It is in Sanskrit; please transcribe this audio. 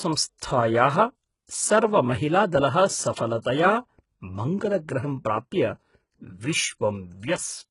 संस्थायाः सर्वमहिलादलः सफलतया मङ्गलग्रहं प्राप्य विश्वं